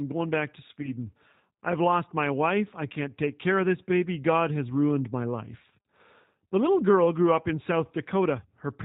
going back to Sweden. I've lost my wife. I can't take care of this baby. God has ruined my life. The little girl grew up in South Dakota. Her